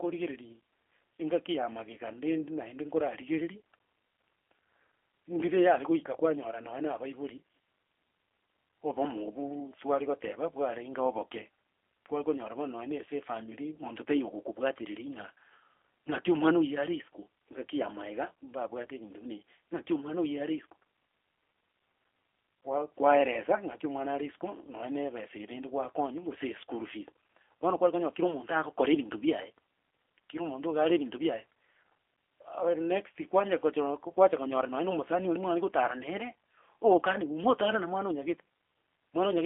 nkorigereria engaki ya magega rende naende nkorarigereria, ndire yare goika kwanyora nonye na abaibori, obomo obwo tware goteba, bwarenge oboke. B- kware konyora nonye na ase efamiri, monto taiyo ogokobwatereri ng'a, ng'aki omwana oywo are isiko, engaki ya maega mbabwate ebinto buna ebi, ng'aki omwana oywo are isiko. Kwa kwaeresa ng'aki omwana are isiko nonye na ebesa eye rende gwakonywa gose eschol fees. Bono kware konyora kera omonto aagokora ebinto biaye, kera omonto are ebinto biaye, ah next kwanye kocho kwacha konyora nonye na omosani oria mware gotara nere, ookaniwa, motara na omwana onyagete, mwana onyagete